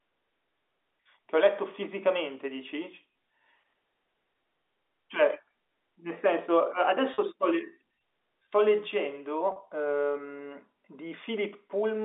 che ho letto fisicamente, dici? Cioè, nel senso, adesso sto, le- sto leggendo ehm, di Philip